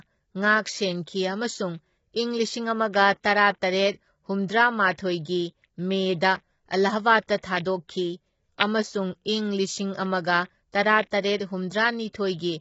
ꯉꯥꯛꯁꯦꯟꯈꯤ ꯑꯃꯁꯨꯡ ꯢꯪ ꯂꯤꯁꯤꯡ ꯑꯃꯒ ꯇꯔꯥꯇꯔꯦꯠ ꯍꯨꯝꯗ꯭ꯔꯥ ꯃꯥꯊꯣꯢꯒꯤ ꯃꯦꯗ ꯑꯦꯂꯥꯍꯥꯕꯥꯗ ꯊꯥꯗꯣꯛꯈꯤ ꯑꯃꯁꯨꯡ ꯢꯪ ꯂꯤꯁꯤꯡ ꯑꯃꯒ ꯇꯔꯥꯇꯔꯦꯠ ꯍꯨꯝꯗ꯭ꯔꯥꯅꯤꯊꯣꯢꯒꯤ